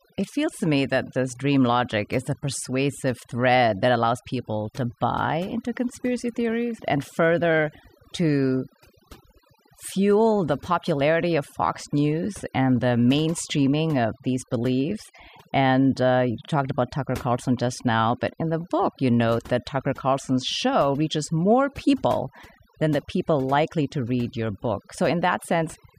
it feels to me that this dream logic is a persuasive thread that allows people to buy into conspiracy theories and further to fuel the popularity of Fox News and the mainstreaming of these beliefs. And uh, you talked about Tucker Carlson just now, but in the book, you note that Tucker Carlson's show reaches more people than the people likely to read your book. So, in that sense,